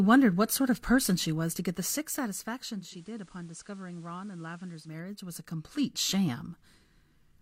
wondered what sort of person she was to get the sick satisfaction she did upon discovering Ron and Lavender's marriage was a complete sham.